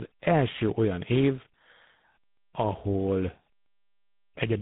az első olyan év, ahol egyedül